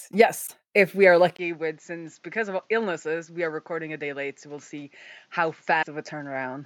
Yes. If we are lucky with since because of illnesses, we are recording a day late, so we'll see how fast of a turnaround